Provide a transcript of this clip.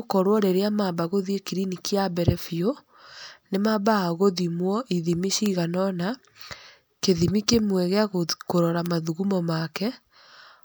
gũkorwo rĩrĩa mamba gũthiĩ kiriniki ya mbere biũ nĩ mambga gũthimwo ithimi cigana ona, kĩthimi kĩmwe gĩ kũrora mathugumo make